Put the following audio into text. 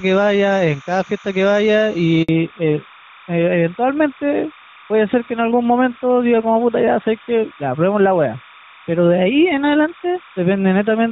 que vaya, en cada fiesta que vaya, y eh, eh, eventualmente puede ser que en algún momento diga como puta, ya sé que ya, probemos la wea. Pero de ahí en adelante depende netamente